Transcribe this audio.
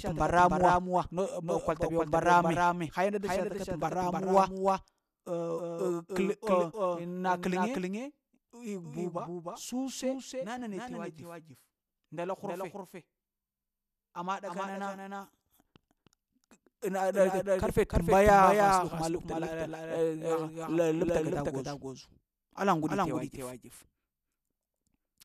shafaka t'mbaram wa now ba kwalta bew mbrame. ha ina da shafaka t’ mbaramuwa oh-oh i-oh na kəlŋi, buba shuse na nane te wa t've nda lu ghurfe. Amma ɗakana na na de-ɗe karfe t'mbaya gha səɗok ma labta ah le ah labta ka da gozu, alla ŋguɗi te wa t've.